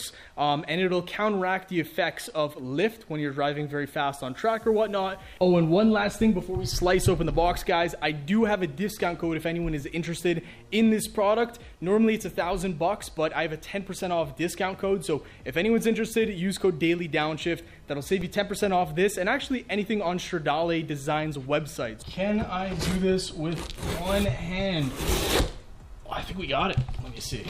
um, and it'll counteract the effects of lift when you're driving very fast on track or whatnot. Oh, and one last thing before we slice open the box, guys, I do have a discount code if anyone is interested in this product. Normally it's a thousand bucks, but but I have a 10% off discount code. So if anyone's interested, use code daily downshift. That'll save you 10% off this and actually anything on Stradale Design's websites. Can I do this with one hand? Oh, I think we got it. Let me see.